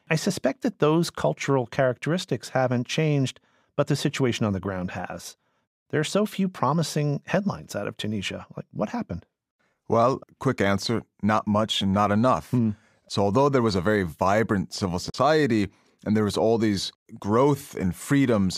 I suspect that those cultural characteristics haven't changed, but the situation on the ground has. There are so few promising headlines out of Tunisia. Like, what happened? Well, quick answer not much and not enough. Hmm. So, although there was a very vibrant civil society and there was all these growth and freedoms